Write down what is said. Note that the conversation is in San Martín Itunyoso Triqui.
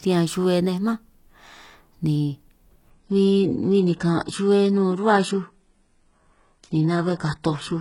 riñan xuhue nej mánj, ni huin huin nikan' xuhue nun ruhua xuj ni na'be katoj chuj